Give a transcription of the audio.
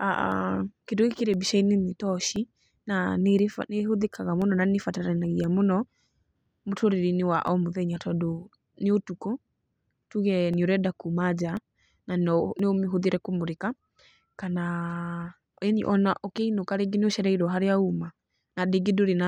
Kĩndĩ gĩkĩ kĩrĩ mbica-inĩ nĩ toci na nĩhũthĩkaga mũno na nĩbataranagia mũno mũtũrĩreinĩ wa o mũthenya tondu nĩũtukũ na tuuge nĩũrenda kuuma nja na noũmĩhũthĩre kũmũrĩka kana ũkĩinuka rĩngĩ nĩũcereirwo harĩa uma na ningĩ ndũrĩ na